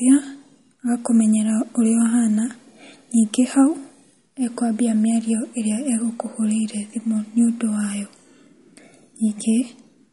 agakũmenyera ũrĩa ũhana. Ningĩ hau, e kwambia mĩario ĩrĩa egũkũhũrĩire thimũ nĩũndũ wayo. Ningĩ,